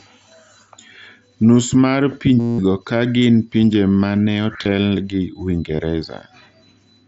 Nus mar pinjego ka gin pinje maneotelgi Uingereza